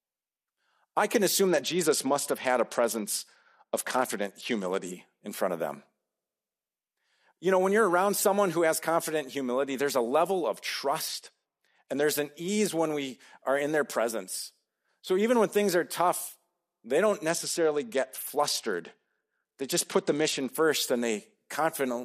I can assume that Jesus must have had a presence of confident humility in front of them. You know, when you're around someone who has confident humility, there's a level of trust and there's an ease when we are in their presence. So even when things are tough, they don't necessarily get flustered. They just put the mission first and they confidently